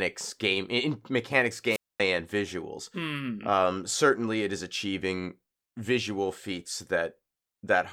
game in mechanics gameplay and visuals. Hmm. Um, certainly, it is achieving visual feats that that